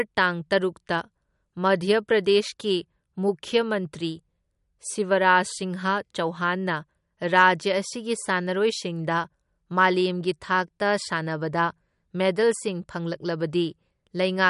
ꯇꯥꯡ ꯇꯔꯨꯛꯇ ꯃꯙ꯭ꯌ ꯄ꯭ꯔꯗꯦꯁꯀꯤ ꯃꯨꯈ꯭ꯌ ꯃꯟꯇ꯭ꯔꯤ ꯁꯤꯕꯔꯥꯖ ꯁꯤꯡꯍ ꯆꯧꯍꯥꯟꯅ ꯔꯥꯖ꯭ꯌ ꯑꯁꯤꯒꯤ ꯁꯥꯟꯅꯔꯣꯏꯁꯤꯡꯗ ꯃꯥꯂꯦꯝꯒꯤ ꯊꯥꯛꯇ ꯁꯥꯟꯅꯕꯗ ꯃꯦꯗꯜꯁꯤꯡ ꯐꯪꯂꯛꯂꯕꯗꯤ ꯂꯩꯉꯥꯛꯀꯤ